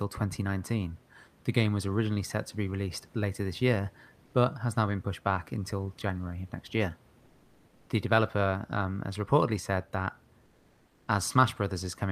2019. The game was originally set to be released later this year, but has now been pushed back until January of next year. The developer um, has reportedly said that as Smash Brothers is coming